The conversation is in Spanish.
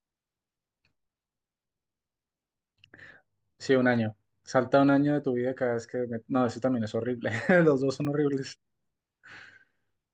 Sí, un año. Salta un año de tu vida cada vez que... me- No, eso también es horrible. Los dos son horribles.